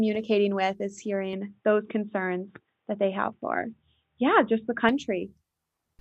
communicating with is hearing those concerns that they have for, yeah, just the country.